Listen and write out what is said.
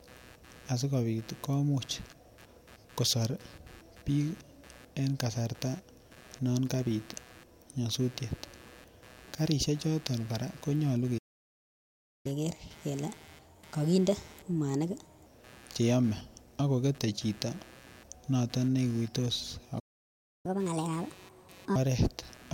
asikopit komuch kosor bik en kasarta non kapit nyosutyet. Karishek choton Koraa konyolu kegeer kele kokinde muanik cheyome ak kongete chito noton neikuitos akobo ngalekab oret